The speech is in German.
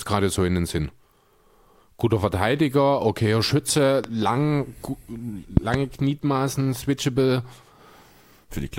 gerade so in den Sinn. Guter Verteidiger, okayer Schütze, lang, lange Knietmaßen, switchable. Für die